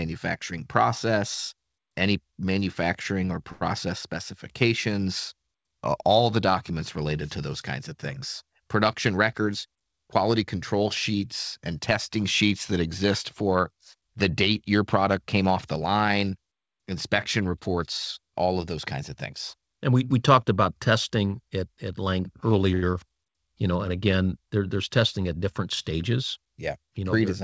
manufacturing process, any manufacturing or process specifications, uh, all the documents related to those kinds of things production records, quality control sheets, and testing sheets that exist for the date your product came off the line, inspection reports, all of those kinds of things. And we, we talked about testing at, at length earlier, you know, and again, there, there's testing at different stages. Yeah. You know, pre-design,